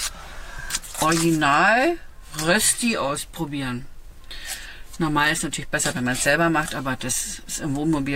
Original Rösti ausprobieren. Normal ist natürlich besser, wenn man es selber macht, aber das ist im Wohnmobil